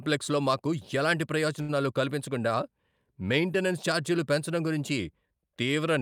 కాంప్లెక్స్లో మాకు ఎలాంటి ప్రయోజనాలు కల్పించకుండా మెయింటెనెన్స్ ఛార్జీలు పెంచడం గురించి తీవ్ర